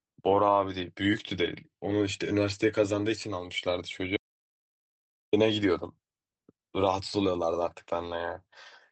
Bora abi değil. Büyüktü de. Onu işte üniversiteye kazandığı için almışlardı çocuğa. evine gidiyordum. Rahatsız oluyorlardı artık benle ya.